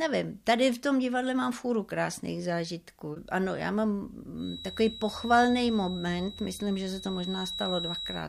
Nevím, tady v tom divadle mám fůru krásných zážitků. Ano, já mám mm, takový pochvalný moment, myslím, že se to možná stalo dvakrát,